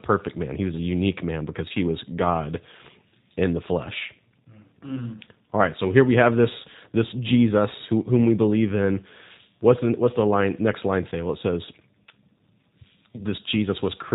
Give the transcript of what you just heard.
perfect man. He was a unique man because he was God in the flesh. Mm. All right, so here we have this this Jesus who, whom we believe in. What's the, what's the line next line say? Well, it says this Jesus was